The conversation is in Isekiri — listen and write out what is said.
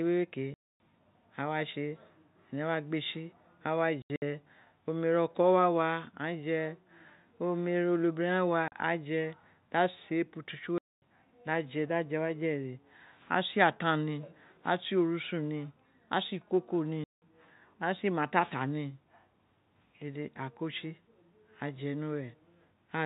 we we ke awa tse ene wa gbetsi ene wa fe omere oko wa aghan wa je owere oko wa aghan je da se putu tsi iwere da je wa je re di a se atan ni da se aorusun ni ase ikoko ni a se imatata ni dede a ko tsi a je ni uwere aa